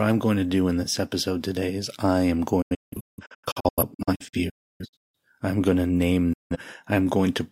I'm going to do in this episode today is I am going to call out my fears. I'm going to name I'm going to